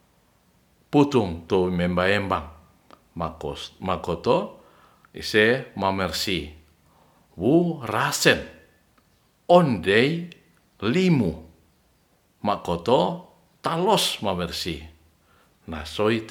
putong to memba embang makoto se mamersih wu rasen ondei limo makoto talos mawersih na soi